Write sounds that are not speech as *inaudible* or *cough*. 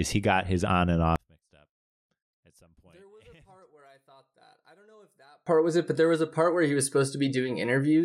is he got his on and off mixed up at some point. There was a *laughs* part where I thought that. I don't know if that part was it, but there was a part where he was supposed to be doing interviews